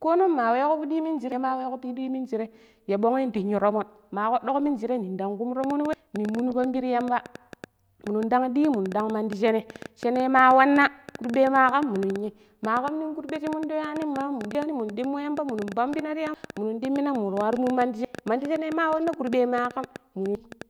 ko nong ma we ko fudi munjire ninya ma wego fidi minjire ya bongi danyu tomon ma kwadugo minjire nindan kumo tomonwe minu pambi ti yamba minu dang dee munu dannng mandi shenei shene ma wanna kurbe ma kam minu yi, ma kam ninkurbe shi minda ywanimma minda diyani munu ɗimo yamba munin panbon ri yamba munun dimina mu warmu mandi shenei ma wanna kurbe ma kam munun